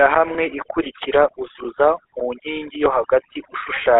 mbonerahamwe ikurikira uzuza mu nkingi yo hagati ushushanya